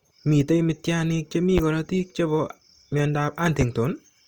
Mitene mityaniikap che mi korotiik che po mnyandoap Huntington?